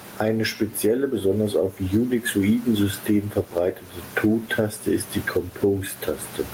Eine spezielle, besonders auf unixoiden Systemen verbreitete Tottaste ist die Compose-Taste.